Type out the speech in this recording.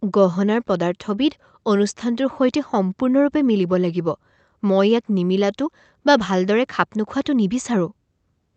গহনাৰ পদাৰ্থবিধ অনুষ্ঠানটোৰ সৈতে সম্পূৰ্ণৰূপে মিলিব লাগিব। মই ইয়াক নিমিলাটো বা ভালদৰে খাপ নোখোৱাটো নিবিচাৰো।